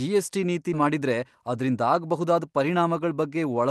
GST. ನೀತಿಲಿ ಮಾಡಿದ್ರೆ ಅದ್ರಿಂದಾಗ್ಬಹುದಾದ್ ಪರಿಣಾಮಗಳ್ ಬಗ್ಗೆ